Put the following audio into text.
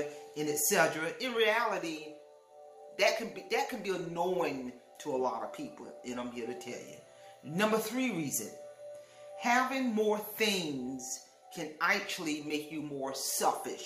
and etc. In reality, that can be that can be annoying to a lot of people, and I'm here to tell you. Number three reason, having more things can actually make you more selfish.